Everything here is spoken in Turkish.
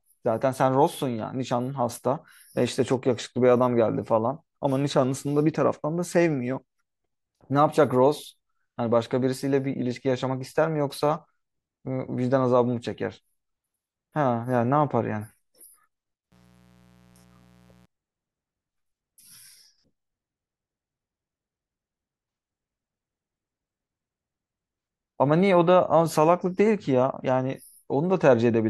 zaten sen Ross'sun ya nişanlın hasta ve işte çok yakışıklı bir adam geldi falan. Ama nişanlısını da bir taraftan da sevmiyor. Ne yapacak Ross? Hani başka birisiyle bir ilişki yaşamak ister mi yoksa e, vicdan azabı mı çeker? Ha yani ne yapar yani? Ama niye o da ama salaklık değil ki ya. Yani onu da tercih edebilir